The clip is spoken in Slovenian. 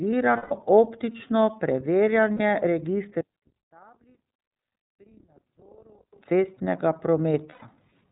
optično preverjanje registrskih tablic pri nadzoru cestnega prometa.